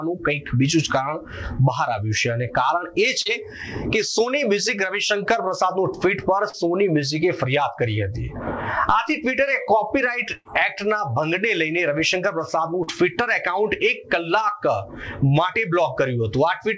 થવાનું કંઈક બીજું જ કારણ બહાર આવ્યું છે અને કારણ એ છે કે સોની મ્યુઝિક રવિશંકર પ્રસાદનું ટ્વીટ પર સોની મ્યુઝિકે ફરિયાદ કરી હતી આથી ટ્વિટરે કોપીરાઇટ એક્ટના કાયદાના ભંગને લઈને રવિશંકર પ્રસાદનું ટ્વિટર એકાઉન્ટ એક કલાક માટે બ્લોક કર્યું હતું આ